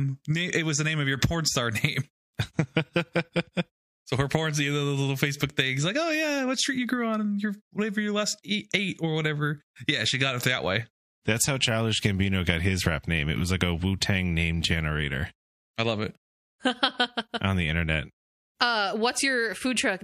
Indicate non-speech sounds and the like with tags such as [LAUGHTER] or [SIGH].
it was the name of your porn star [LAUGHS] name. [LAUGHS] So her porn's either those little Facebook things like, oh yeah, what street you grew on and your whatever your last eight, or whatever. Yeah, she got it that way. That's how Childish Gambino got his rap name. It was like a Wu Tang name generator. I love it. [LAUGHS] on the internet. Uh, what's your food truck